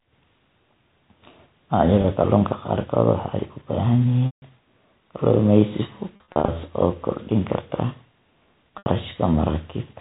Noocyada kalluunka qaarkood waxay u baahan yihiin kalluumeysi fog, taas oo kordhin karta kharashka maraakiibta.